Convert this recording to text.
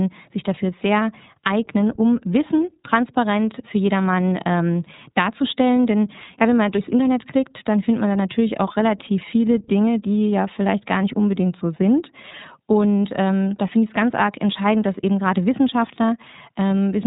sich dafür sehr eignen, um Wissen transparent für jedermann ähm, darzustellen. Denn ja, wenn man durchs Internet klickt, dann findet man da natürlich auch relativ viele Dinge, die ja vielleicht gar nicht unbedingt so sind. Und ähm, da finde ich es ganz arg entscheidend, dass eben gerade Wissenschaftler, ähm,